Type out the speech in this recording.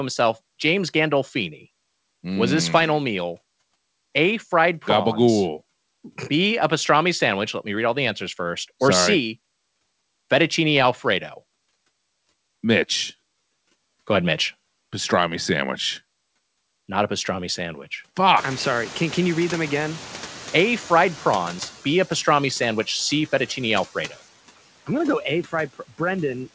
himself, James Gandolfini, mm. was his hmm. final meal A, fried prawns, Gabagool. B, a pastrami sandwich. Let me read all the answers first. Or Sorry. C, fettuccine Alfredo. Mitch. Go ahead, Mitch. Pastrami sandwich. Not a pastrami sandwich. Fuck. I'm sorry. Can, can you read them again? A, fried prawns. B, a pastrami sandwich. C, fettuccine Alfredo. I'm gonna go a fried pr- Brendan